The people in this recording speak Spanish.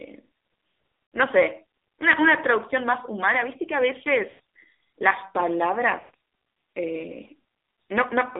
eh, no sé, una, una traducción más humana. Viste que a veces las palabras eh, no, no,